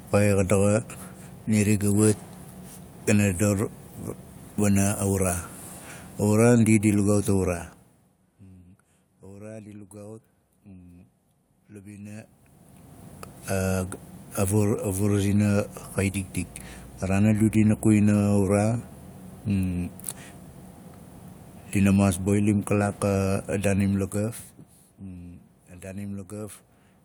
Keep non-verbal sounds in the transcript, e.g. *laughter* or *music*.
Okai xa daxa nia ari ga wat gana dador wana wuraa a wuraa ndi di i lugaaut a wuraa *hesitation* a wuraa di lugaaut *hesitation* la bina *hesitation* a vur zina xa i dikdik a raan a du dina kuwin a wuraa *hesitation* dina maas boilim kalaak daanim lagaf.